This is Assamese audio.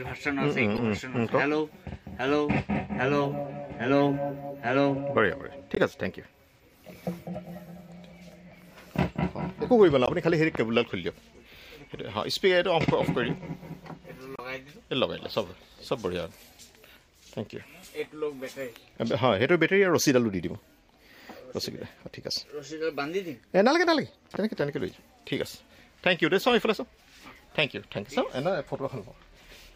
ঠিক আছে থেংক ইউ একো কৰিব নালাগে আপুনি খালি হেৰি কেবুলডাল খুলি দিয়ক সেইটোৱে স্পীকাৰ এইটো অফ অফ কৰি দিম লগাই দিলে চব চব বঢ়িয়া থেংক ইউ হয় সেইটো বেটেৰী আৰু ৰছীডালো দি দিব ৰছীকেইটা অঁ ঠিক আছে ৰছীডাল এই নালাগে নালাগে তেনেকৈ তেনেকৈ লৈ যাওঁ ঠিক আছে থেংক ইউ দে চাওঁ এইফালে চাওঁ থেংক ইউ থেংক ইউ চাওঁ এনে ফটো এখন লওঁ